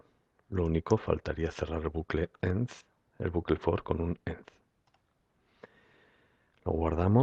Lo único, faltaría cerrar el bucle end, el bucle for con un end. Lo guardamos,